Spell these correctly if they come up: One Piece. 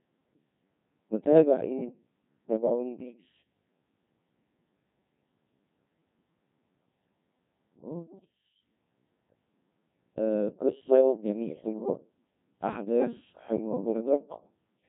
بتابع انمي بتابع ون بيس ون بيس آه قصة جميل حلوة احداث حلوة برضك